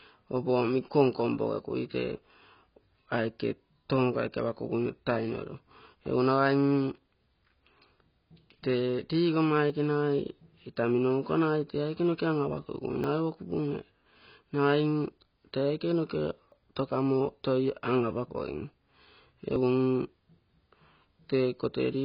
opo omi kon-konpogekau tee aike tounokaike apakokuino tainoro. Egu nagai mm tee logomma aike nagai itamino nko nagai tee aike noke tokamo toi angapakogim. Egu mm tee iko tee